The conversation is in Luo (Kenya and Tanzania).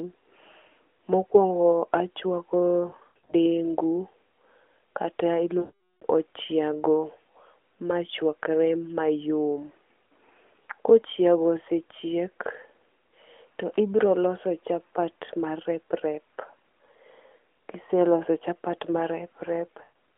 mokwongo achwako dengu kata iluongo ochiago machwakre mayom. Kochiago osechiek, to ibiro loso chapat marep rep. Kiseloso chapat marep rep,